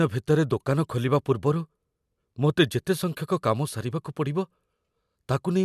ଭିତରେ ଦୋକାନ ଖୋଲିବା ପୂର୍ବରୁ ମୋତେ ଯେତେ ସଂଖ୍ୟକ କାମ ସାରିବାକୁ ପଡ଼ିବ, ତାକୁ ନେଇ